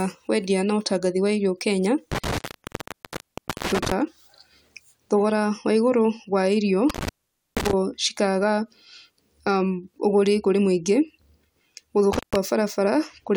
wendia na ũtangathi wa irio Kenya, ta thogora wa igũrũ wa irio cikaga ũgũri kũrĩ mwingĩ. Gũthũka gawa barabara kũrĩa